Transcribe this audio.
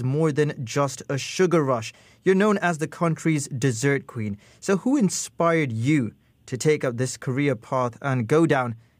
more than just a sugar rush. You're known as the country's dessert queen. So, who inspired you to take up this career path and go down